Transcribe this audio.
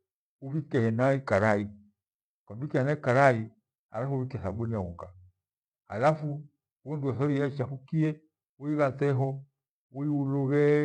iibhkie hena ikarai. Ukambhikia hena ikarai hafu ubhikie thabuni ya unga hafu uondoe thori ya ichafuke uighate ho uiulughee